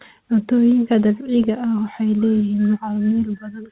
Cuntooyinka dabiiciga ahi waxay leeyihiin macaamiil badan.